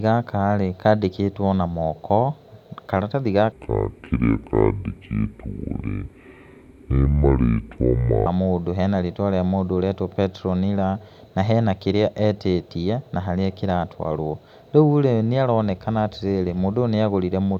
gaka rĩ, kandĩkĩtwo na moko, karatathi gaka kĩrĩa kandĩkĩtwo rĩ, nĩ marĩtwa ma mũndũ hena rĩtwa rĩa mũndũ ũretwo Petronira, na hena kĩrĩa etĩtie na harĩa ĩratwarwo. Rĩu rĩ, nĩ aronekana atĩ rĩrĩ mũndũ ũyũ nĩ agũrire